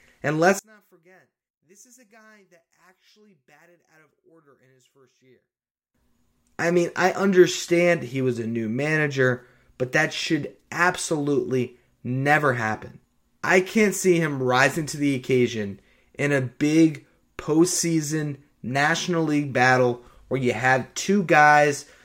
And let's not forget, this is a guy that actually batted out of order in his first year. I mean, I understand he was a new manager, but that should absolutely never happen. I can't see him rising to the occasion in a big postseason National League battle where you have two guys